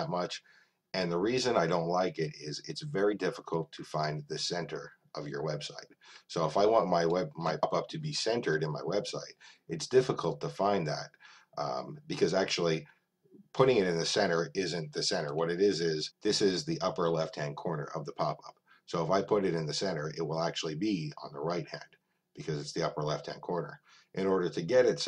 much. And the reason I don't like it is it's very difficult to find the center of your website. So if I want my web my pop-up to be centered in my website, it's difficult to find that um, because actually putting it in the center isn't the center. What it is is this is the upper left-hand corner of the pop-up. So if I put it in the center, it will actually be on the right hand because it's the upper left-hand corner. In order to get it